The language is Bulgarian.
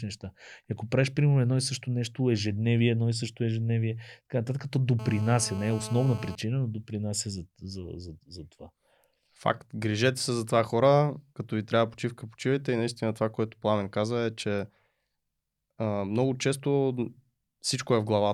неща. И ако правиш, примерно, едно и също нещо, ежедневие, едно и също ежедневие, така нататък, то допринася. Не е основна причина, но допринася за, за, за, за, за това. Факт. Грижете се за това хора. Като ви трябва почивка, почивайте. И наистина това, което Пламен каза е, че а, много често всичко е в главата